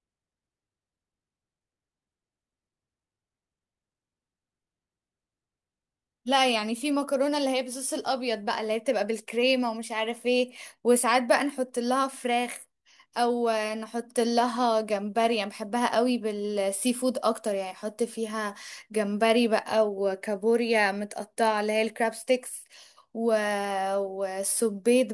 لا يعني في مكرونه اللي هي بالصوص الابيض بقى اللي هي بتبقى بالكريمه ومش عارف ايه وساعات بقى نحط لها فراخ او نحط لها جمبري يعني بحبها قوي بالسي فود اكتر يعني احط فيها جمبري بقى وكابوريا متقطعه اللي هي الكراب ستيكس و... وسبيت